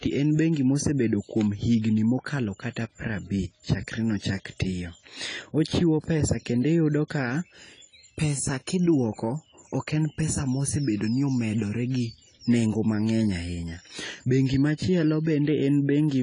en bengi mosebedo kuom higni mokalo kata prabich chakre nochakl tiyo, ochiwo pesa kendo iyudo ka pesa kiduoko ok en pesa mosebedo ni omedore gi nengo mang'eny ahinya. Bengi machielo bende en bengi